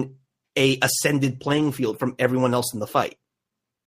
a ascended playing field from everyone else in the fight.